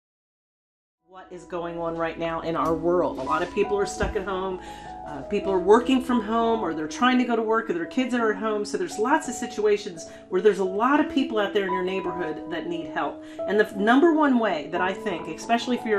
especially with what is going on right now in our world. A lot of people are stuck at home. Uh, people are working from home or they're trying to go to work or their kids are at home. So there's lots of situations where there's a lot of people out there in your neighborhood that need help. And the number one way that I think, especially if you're